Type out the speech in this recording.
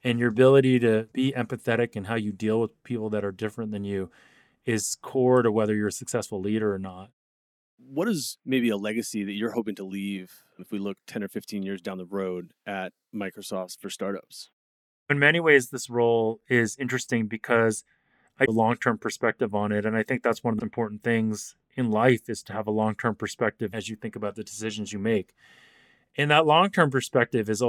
and your ability to be empathetic and how you deal with people that are different than you is core to whether you're a successful leader or not. What is maybe a legacy that you're hoping to leave if we look 10 or 15 years down the road at Microsoft for startups? In many ways, this role is interesting because I long term perspective on it. And I think that's one of important things in life is to have a long term perspective as you think about the decisions you make. And that long term perspective is